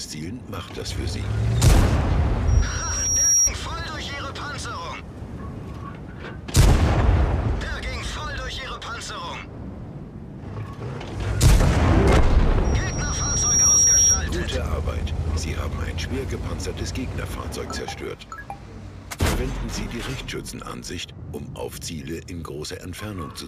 Zielen macht das für Sie. Der ging voll durch Ihre Panzerung. Der ging voll durch Ihre Panzerung. Mittelfeld. Sie haben ein schwer gepanzertes Gegnerfahrzeug zerstört. Verwenden Sie die Richtschützenansicht, um auf Ziele in großer Entfernung zu